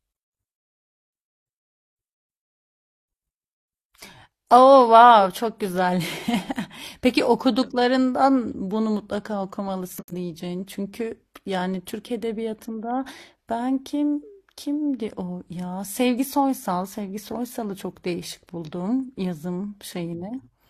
Oh wow çok güzel. Peki okuduklarından bunu mutlaka okumalısın diyeceğin. Çünkü yani Türk edebiyatında ben kim kimdi o ya? Sevgi Soysal, Sevgi Soysal'ı çok değişik buldum yazım şeyini.